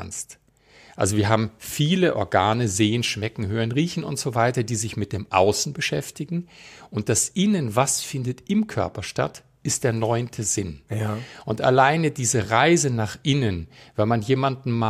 kannst. Also wir haben viele Organe, sehen, schmecken, hören, riechen und so weiter, die sich mit dem Außen beschäftigen. Und das Innen, was findet im Körper statt, ist der neunte Sinn. Ja. Und alleine diese Reise nach innen, wenn man jemanden